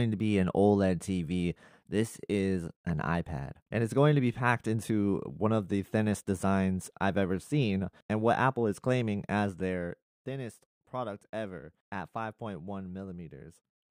to be an OLED TV this is an iPad, and it's going to be packed into one of the thinnest designs I've ever seen, and what Apple is claiming as their thinnest product ever at 5.1 millimeters.